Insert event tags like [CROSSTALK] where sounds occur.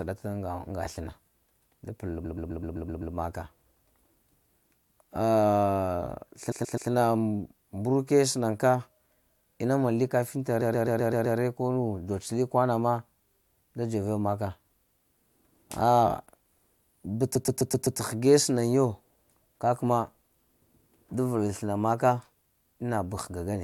ɗatal mahga ŋga sləna da pələl maka, [HESITATION] sləna mbruke sənan ka, ina mən li kafinta re ko nu, dzodz ta li kwana ma, da dzore maka, [HESITATION] b'təhəge sənan yo kak ma da vələl maka, ina b'ghəga ŋgane